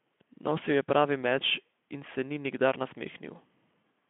Nosil je pravi meč in se ni nikdar nasmehnil.